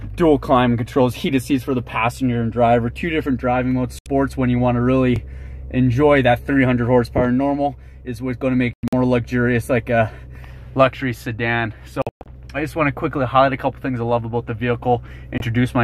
Dual climate controls, heated seats for the passenger and driver, two different driving modes, sports when you want to really enjoy that 300 horsepower normal is what's going to make it more luxurious like a luxury sedan. So I just want to quickly highlight a couple things I love about the vehicle, introduce